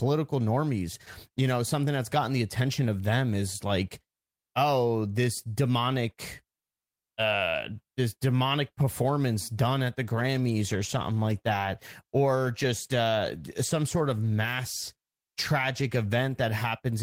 political normies, you know, something that's gotten the attention of them is like, oh, this demonic uh, this demonic performance done at the Grammys or something like that, or just uh, some sort of mass tragic event that happens